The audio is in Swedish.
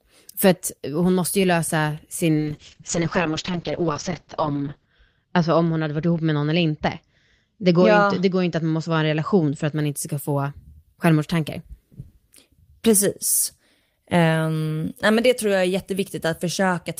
För att hon måste ju lösa sin, sina självmordstankar oavsett om, alltså om hon hade varit ihop med någon eller inte. Det går, ja. inte, inte att man måste vara i en relation för att man inte ska få självmordstankar. Precis. Um, nej, men det tror jag är jätteviktigt att försöka